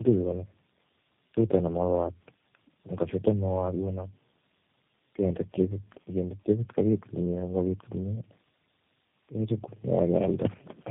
Kituutani mauat ingo piit kende (tubes), ingoyam kekoll kealda